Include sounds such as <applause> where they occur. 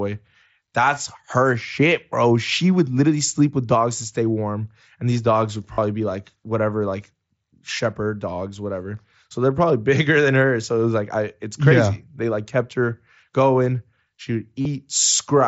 boy. That's her shit, bro. She would literally sleep with dogs to stay warm. And these dogs would probably be like whatever, like shepherd dogs, whatever. So they're probably <laughs> bigger than her. So it was like, I, it's crazy. Yeah. They like kept her going. She would eat